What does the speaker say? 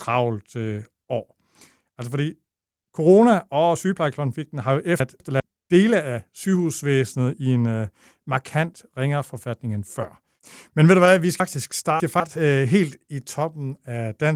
travlt år. Altså fordi corona og sygeplejekonflikten har jo efterladt dele af sygehusvæsenet i en markant ringere forfatning end før. Men ved du hvad, vi skal faktisk starte øh, helt i toppen af dansk